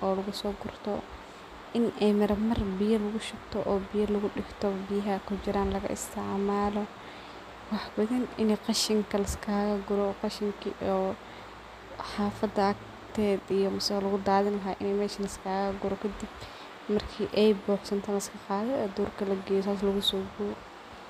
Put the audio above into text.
laguso gurto in ay mar mar biiyo lagushubto biyo lagudigto ay biyaha kujiraan lagi isticmaalo wax badhaan in qashinka laaiskagaguro qashanki oo xafada aktedhi iyo mas oo lugudadhini lahaa meesh laa iskaguro kadib marki ay buxsantana laaiska gaadho duurka lageyo saas lagusubiyo.